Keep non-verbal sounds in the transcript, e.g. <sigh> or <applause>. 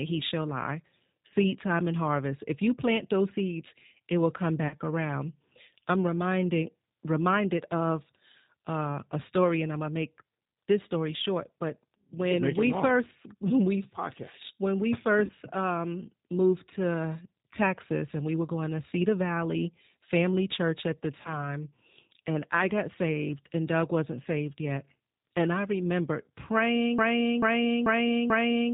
he shall lie. Seed time and harvest. If you plant those seeds, it will come back around. I'm reminding reminded of uh, a story, and I'm gonna make this story short. But <laughs> when we first when we podcast when we first um, moved to Texas, and we were going to Cedar Valley Family Church at the time, and I got saved, and Doug wasn't saved yet, and I remembered praying